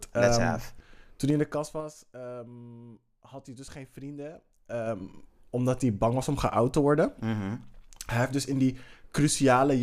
let's ehm, have. Toen hij in de kast was, had hij dus geen vrienden, omdat hij bang was om geout te worden. Mhm. Hij heeft dus in die cruciale